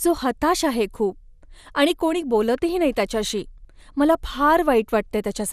जो हताश आहे खूप आणि कोणी बोलतही नाही त्याच्याशी. मला फार वाईट वाटते